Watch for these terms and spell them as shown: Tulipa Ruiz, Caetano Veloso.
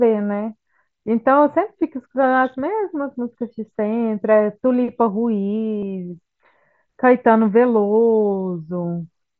né? Então eu sempre fico escutando as mesmas músicas de sempre, é Tulipa Ruiz, Caetano Veloso,